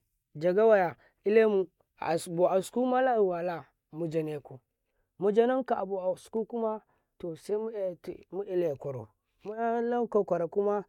jagawyo ilemu askum mala muwala mujanekum mujanenka ka askuma kuma to sai miele ƙorau men kukurama